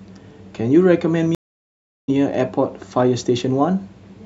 can you recommend me near Airport Fire Station One